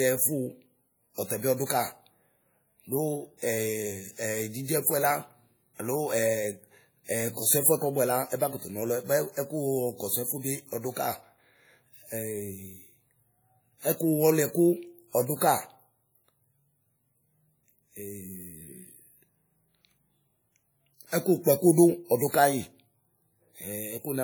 yɔtɛfu ɔtabi ɔduka, duu ɛɛ djidjɛfuɛ la alo ɛkɔsuɛfuɛ kɔbʋɛ la, ɛba kutu nɔluɛ bʋas ɛkuu kɔsuɛ ɛfuɛ bi ɔduka ɛee ɛkwɔkʋ ɔduka, ɛkʋkpɔɛkʋdv ɔduka yio, Ee ɛkunia